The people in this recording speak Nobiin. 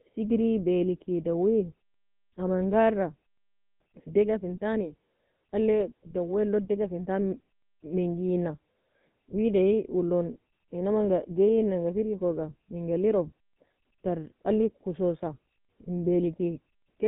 Sigeri balike dawi aman gara dega fintani alli dawe log dega fintani minei na wida ulon enanga geina ga firgi koga minga alir tar alli kosusa en balike ka